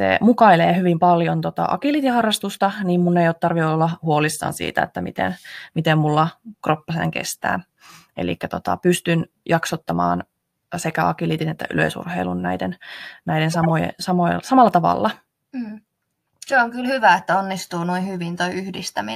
se mukailee hyvin paljon tota agility-harrastusta, niin mun ei ole tarvitse olla huolissaan siitä, että miten, miten mulla kroppa sen kestää. Eli tota, pystyn jaksottamaan sekä agilityn että yleisurheilun näiden, näiden samoja, samoja, samalla tavalla. Mm. Se on kyllä hyvä, että onnistuu noin hyvin tuo yhdistäminen.